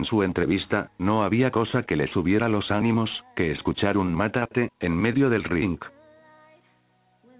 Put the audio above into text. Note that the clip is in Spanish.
su entrevista, no había cosa que le subiera los ánimos que escuchar un matate, en medio del ring.